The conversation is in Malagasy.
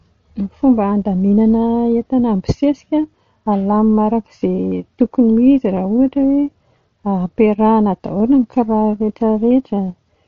Ny fomba handaminana entana mibosesika, alamina araka izay tokony ho izy raha ohatra hoe ampiarahana daholo ny kiraro rehetrarehetra,